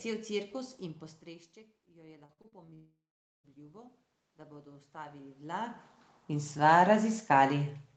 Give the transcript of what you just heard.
cel cirkus in postrešček jo je lahko pomiril obljubo, da bodo ustavili vlak in stvar raziskali.